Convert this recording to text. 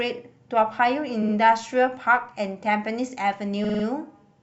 Street Toa Payoh Industrial Park and Tampines Avenue